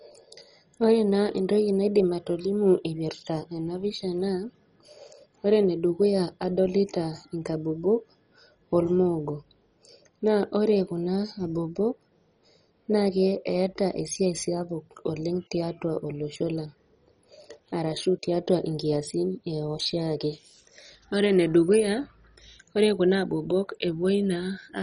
Ore naa entoki naidim atolimu eipirta ena pisha naa, ore ene dukuya adolita inkabobok olmoogo, naa ore kuna abobok, naake eata esiai sapuk tiatua olosho lang', arashu tiatua inkiasin e oshiake, ore ene dukuya, ore kuna abobok naa epuoi naa